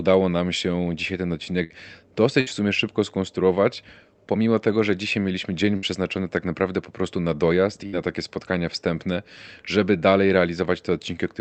udało nam się dzisiaj ten odcinek dosyć w sumie szybko skonstruować, pomimo tego, że dzisiaj mieliśmy dzień przeznaczony tak naprawdę po prostu na dojazd i na takie spotkania wstępne, żeby dalej realizować te odcinki, o których